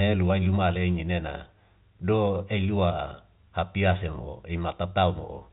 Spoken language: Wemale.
helu wai luma lei ninena do ei lua hapiase mo ima tatau bo'o